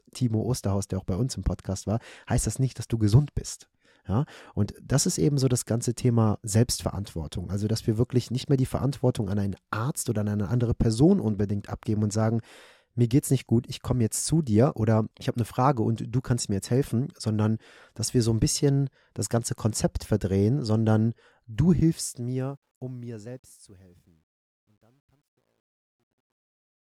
Timo Osterhaus, der auch bei uns im Podcast war, heißt das nicht, dass du gesund bist. Ja? Und das ist eben so das ganze Thema Selbstverantwortung. Also, dass wir wirklich nicht mehr die Verantwortung an einen Arzt oder an eine andere Person unbedingt abgeben und sagen, mir geht's nicht gut, ich komme jetzt zu dir oder ich habe eine Frage und du kannst mir jetzt helfen, sondern dass wir so ein bisschen das ganze Konzept verdrehen, sondern du hilfst mir, um mir selbst zu helfen. Und dann kannst du auch zu Dritte gehen und,